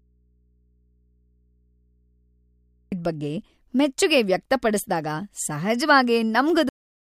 ಮಾಡಿದ್ ಬಗ್ಗೆ ಮೆಚ್ಚುಗೆ ವ್ಯಕ್ತಪಡಿಸ್ದಾಗ ಸಹಜ್ವಾಗೇ ನಮ್ಗದು